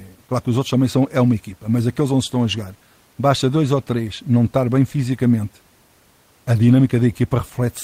claro que os outros também são, é uma equipa, mas aqueles 11 estão a jogar. Basta dois ou três não estar bem fisicamente, a dinâmica da equipa reflete-se